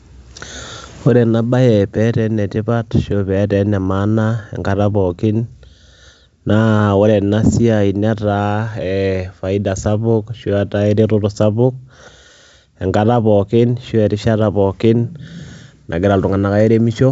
Ore ena baye pee etaa ene tipat ashu pee etaa ene maana enkata pookin naa ore ena siai netaa ee faida sapuk ashu etaa eretoto sapuk enkata pookin ashu erishata pookin nagira iltung'anak airemisho,